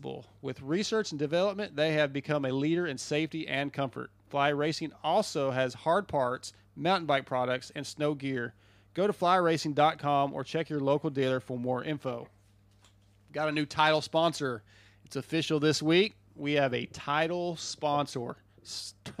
With research and development, they have become a leader in safety and comfort. Fly Racing also has hard parts, mountain bike products, and snow gear. Go to flyracing.com or check your local dealer for more info. Got a new title sponsor. It's official this week. We have a title sponsor. Sponsor?